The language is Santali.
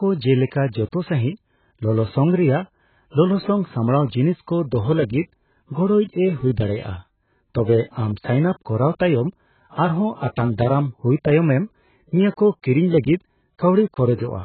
ᱡᱮᱞᱮᱠᱟ ᱡᱚᱛᱚ ᱥᱟᱹᱸᱦᱤᱡ ᱞᱚᱞᱚᱥᱚᱝ ᱨᱮᱭᱟᱜ ᱞᱚᱞᱚᱥᱚᱝ ᱥᱟᱢᱲᱟᱣ ᱡᱤᱱᱤᱥᱠᱚ ᱫᱚᱦᱚ ᱞᱟᱹᱜᱤᱫ ᱜᱚᱲᱚᱤᱪ ᱮ ᱦᱩᱭᱫᱟᱲᱮᱭᱟᱜᱼᱟ, ᱛᱚᱵᱮ ᱟᱢ ᱥᱟᱤᱱ ᱟᱯ ᱠᱚᱨᱟᱣ ᱛᱟᱭᱚᱢ ᱟᱨᱦᱚᱸ ᱟᱛᱟᱝ ᱫᱟᱨᱟᱢ ᱦᱩᱭ ᱛᱟᱭᱚᱢ ᱢᱚ ᱱᱤᱭᱟᱹᱠᱚ ᱠᱤᱨᱤᱧ ᱞᱟᱹᱜᱤᱫ ᱠᱟᱹᱣᱰᱤ ᱠᱷᱚᱨᱚᱡ ᱟ᱾